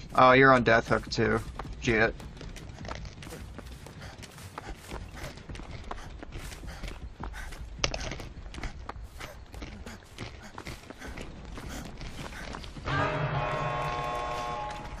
Oh, you're on death hook too. Shit.